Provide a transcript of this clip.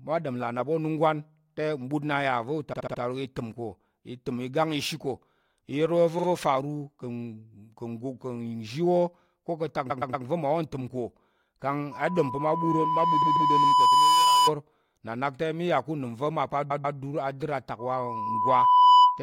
mma ɗom nlà nnap onunggwan, te mbut nnà yà nva̱ onəm i təm ko i təm i gang ishi ka̱ nzhi wò ko ka̱ nva̱ mmawo ka̱ ntəm kang a ɗom pa̱ mma but onəm ko te, mi wor a wor nnà nak te na iya ká̱ onəm va̱ mal pa̱ a dər atak wa nggwa te